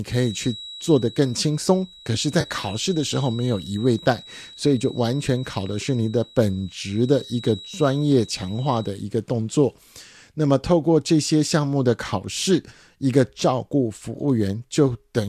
可以去做的更轻松。可是，在考试的时候没有移位带，所以就完全考的是你的本职的一个专业强化的一个动作。那么，透过这些项目的考试，一个照顾服务员就等